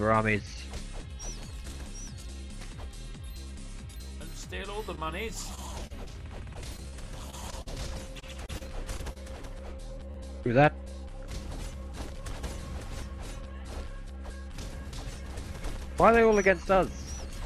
armies. the monies. Do that. Why are they all against us?